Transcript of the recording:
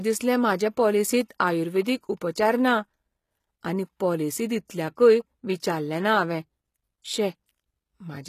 दिसलें म्हाजे पॉलिसींत आयुर्वेदीक उपचार ना, आनी पॉलिसी दितल्याकय विचाल्लेंना हावें, शे, म्हाजेंच